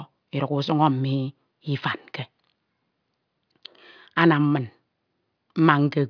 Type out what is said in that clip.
iduk usun emi nufomke anam min mak